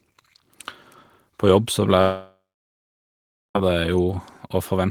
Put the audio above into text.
På jobb så blir og det er jo å